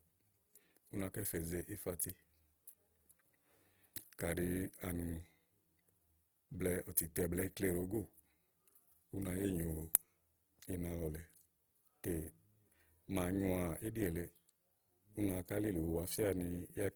ù nàá kɛ fè ze ífati. kàɖi ànùnù, ɔ̀tìtɛ̀ blɛɛ ikle ɖòo góò, ú nàá ye nyòoina lɔ lèe tè màa nyoà íɖì èle, ú nàá áŋká lilí ya wàá fia ni íkle